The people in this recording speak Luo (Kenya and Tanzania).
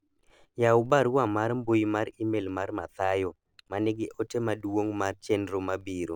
yawu barua mar mbui mar email mar mathayo manigi ote maduong' mar chenro mabiro